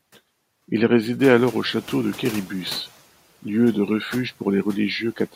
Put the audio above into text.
Il résidait alors au château de Quéribus, lieu de refuge pour les religieux